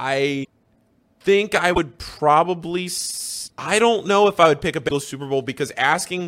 I think I would probably s- I don't know if I would pick a Bengals Super Bowl because asking